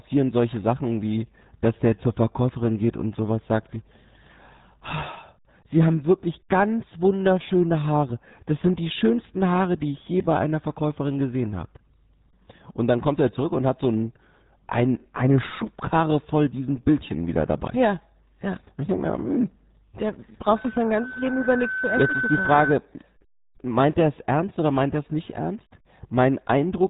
passieren solche Sachen wie, dass der zur Verkäuferin geht und sowas sagt wie, Sie haben wirklich ganz wunderschöne Haare. Das sind die schönsten Haare, die ich je bei einer Verkäuferin gesehen habe. Und dann kommt er zurück und hat so ein, ein, eine Schubkarre voll diesen Bildchen wieder dabei. Ja, ja. Und ich denke mir, mh, hm, der braucht sich sein ganzes Leben über nichts zu essen. Jetzt ist zu die Frage, meint er es ernst oder meint er es nicht ernst? Mein Eindruck